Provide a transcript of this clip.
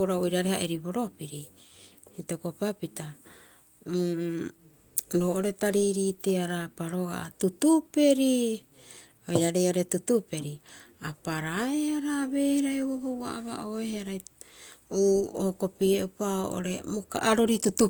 oiraareha eriboro piri itokopapita, uu roo'ore tariirii tearaapa roga'a, tutuperi. Oiraarei oo'ore tutuperi a paraehara, a abeehara heaboo ua ba'oehara uu o hokopie'upa oo'ore bo ka'arori